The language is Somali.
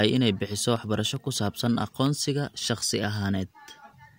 inay bixiso waxbarasho ku saabsan aqoonsiga shakhsi ahaaneed.